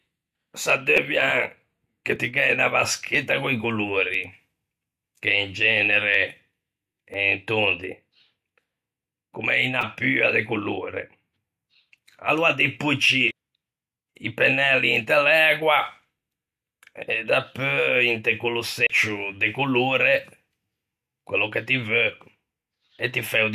s'addeuvian che ti gh'æ unna vaschetta co-i colori, che in genere en tondi, comme unna pua de colore; aloa ti pocci i pennelli inte l'ægua e dapeu inte quello çercio de colore, quello che ti veu, e ti fæ o